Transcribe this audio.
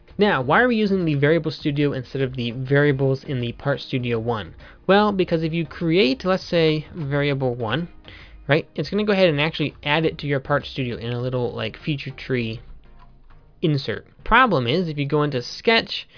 Now, why are we using the variable studio instead of the variables in the part studio one? Well, because if you create, let's say variable one, right, it's gonna go ahead and actually add it to your part studio in a little like feature tree insert. Problem is, if you go into sketch